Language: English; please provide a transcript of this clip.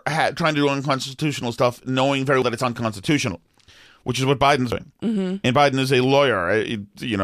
ha- trying to do unconstitutional stuff knowing very that it's unconstitutional which is what Biden's doing. Mm-hmm. And Biden is a lawyer, eh, you know,